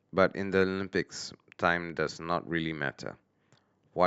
but in the Olympics time does not really matter what